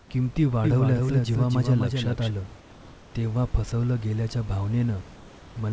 किंमती वाढवल्याचं जेव्हा माझ्या लक्षात आलं तेव्हा फसवलं गेल्याच्या भावनेनं मला